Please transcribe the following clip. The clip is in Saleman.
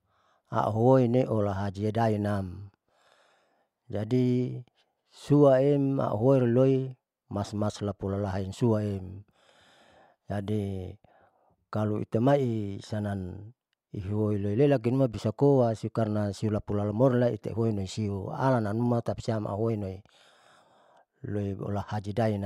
auhuoine hulahajidaeng nam jadi suaem auhoi ruoi mas mas lapulalahain suaem, jadi kalo itamai sanan iloiloilelaki anuma bisa koa sukarnasiulapula lumorin lai itautun nesiu alanam matapasiam auhonin loi loi lahaji daeng